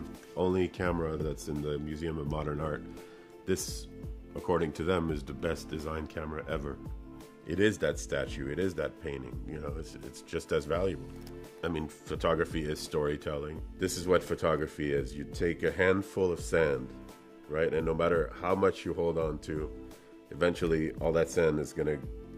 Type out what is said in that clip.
only camera that's in the Museum of Modern Art. This, according to them, is the best design camera ever it is that statue, it is that painting, you know, it's, it's just as valuable. I mean, photography is storytelling. This is what photography is. You take a handful of sand, right? And no matter how much you hold on to, eventually all that sand is going